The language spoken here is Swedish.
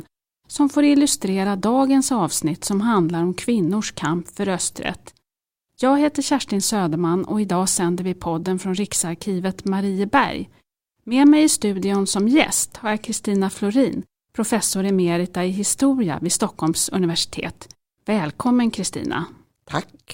som får illustrera dagens avsnitt som handlar om kvinnors kamp för rösträtt. Jag heter Kerstin Söderman och idag sänder vi podden från Riksarkivet Marieberg. Med mig i studion som gäst har jag Kristina Florin, professor emerita i historia vid Stockholms universitet. Välkommen Kristina! Tack!